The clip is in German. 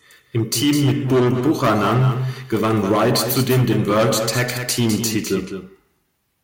Im Team mit Bull Buchanan gewann Wright zudem den "World Tag Team"-Titel.